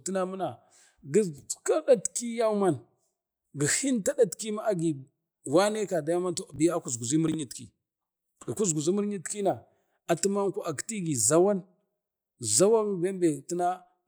tina mina gisgu datki yauman gi hinta adatki yauman agi wane kada yalman a kusguji miryat ki, ku kusguzu miryat ki yauman atimanko akitigi zawan bem bem